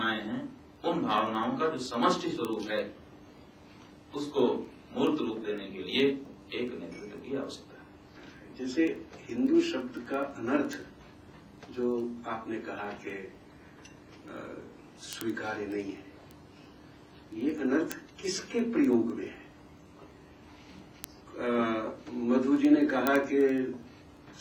हैं उन भावनाओं का जो समष्टि स्वरूप है उसको मूर्त रूप देने के लिए एक नेतृत्व की आवश्यकता है जैसे हिंदू शब्द का अनर्थ जो आपने कहा कि स्वीकार्य नहीं है ये अनर्थ किसके प्रयोग में है मधु जी ने कहा कि